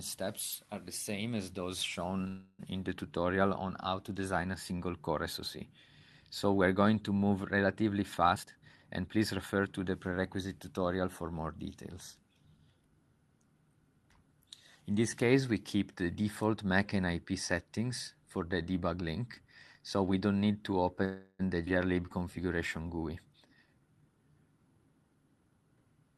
steps are the same as those shown in the tutorial on how to design a single core SOC. So we're going to move relatively fast and please refer to the prerequisite tutorial for more details. In this case, we keep the default MAC and IP settings for the debug link, so we don't need to open the grlib configuration GUI.